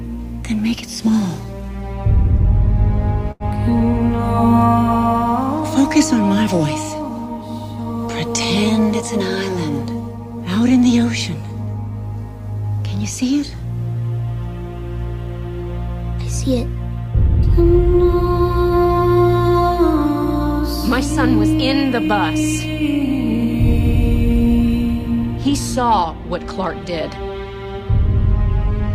Then make it small. Focus on my voice. Pretend it's an island out in the ocean. Can you see it? I see it. son was in the bus. He saw what Clark did.